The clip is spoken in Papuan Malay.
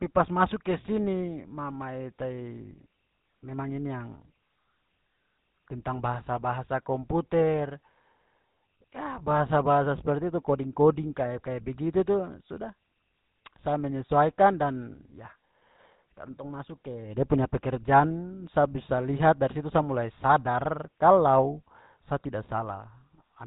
pas masuk ke sini, mama eta e, memang ini yang tentang bahasa-bahasa komputer, ya, bahasa-bahasa seperti itu, coding-coding, kayak-kayak begitu tu, sudah, sa menyesuaikan dan ya. Sekarang tong masuk ke de punya pekerjaan. Sa bisa lihat dari situ sa mulai sadar kalau sa tidak salah